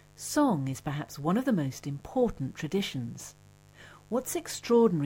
song is perhaps one of the most important traditions. What's extraordinary